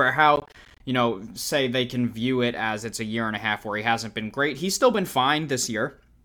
for how you know, say they can view it as it's a year and a half where he hasn't been great. He's still been fine this year.